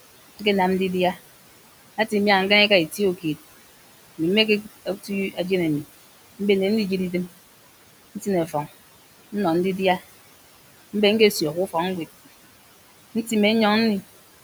ñkénám ñdídiá, átímiá ñkáníká ítiòkéd ámí mméké tuí ájén ámí, mmbéné nníjéd ídém, nnsín áfóñ, nnó ndídíá, mmbén ñkésuuk k'ufókñgwéd, ntímé ñyóñ nní,